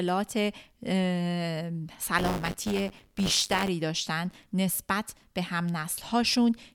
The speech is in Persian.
سلامتی بیشتری داشتن نسبت به هم هاشون